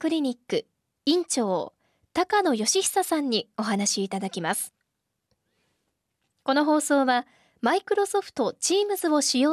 クリニック院長高野義久さんにお話しいただきます。この放送はマイクロソフト Teams を使用